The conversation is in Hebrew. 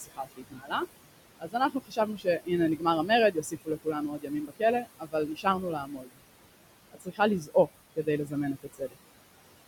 מהשיחה שהתנהלה. אז אנחנו חשבנו שהנה נגמר המרד, יוסיפו לכולנו עוד ימים בכלא, אבל נשארנו לעמוד. את צריכה לזעוק כדי לזמן את הצדק.